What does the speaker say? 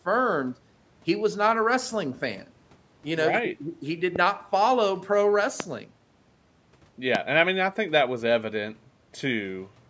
confirmed, he was not a wrestling fan. You know, right. he, he did not follow pro wrestling. Yeah, and I mean, I think that was evident too